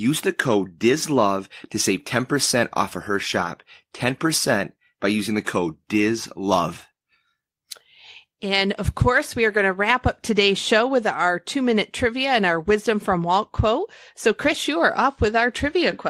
Use the code DISLOVE to save 10% off of her shop. 10% by using the code DISLOVE. And of course, we are going to wrap up today's show with our two minute trivia and our wisdom from Walt quote. So, Chris, you are up with our trivia